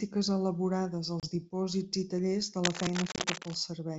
elaborades als dipòsits i tallers de la feina feta pel Servei.